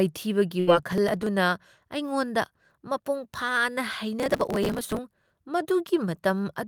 ꯃꯥꯏꯊꯤꯕꯒꯤ ꯋꯥꯈꯜ ꯑꯗꯨꯅ ꯑꯩꯉꯣꯟꯗ ꯃꯄꯨꯡꯐꯥꯅ ꯍꯩꯅꯗꯕ ꯑꯣꯏ ꯑꯃꯁꯨꯡ ꯃꯗꯨꯒꯤ ꯃꯇꯝ